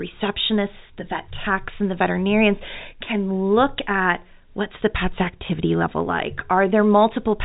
receptionists, the vet techs, and the veterinarians can look at what's the pet's activity level like? Are there multiple